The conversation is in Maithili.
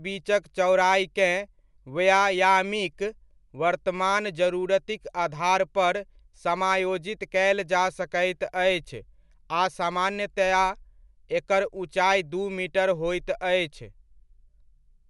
बीचक चौड़ाइकेँ व्यायामीक वर्तमान जरूरतिक आधार पर समायोजित कयल जा सकैत अछि आ सामान्तया एकर ऊँचाइ दू मीटर होइत अछि।